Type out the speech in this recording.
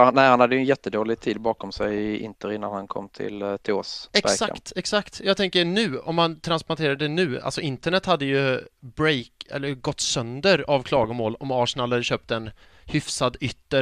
sa, nej, han hade ju en jättedålig tid bakom sig i Inter innan han kom till, eh, till oss. Exakt, Bergkamp. exakt. Jag tänker nu, om man transplanterar det nu, alltså internet hade ju break, eller gått sönder av klagomål om Arsenal hade köpt en hyfsad ytter